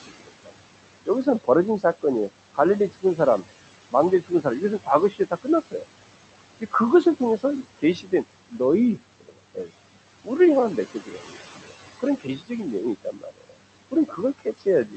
메시지가 있단 말이에요. 여기서는 벌어진 사건이에요. 갈릴리 죽은 사람, 망대 죽은 사람. 이것은 과거 시대 다 끝났어요. 근데 그것을 통해서 계시된 너희 너희. 우리를 향한 메시지가 있는 것입니다. 그런 계시적인 내용이 있단 말이에요. 우리는 그걸 캐치해야지.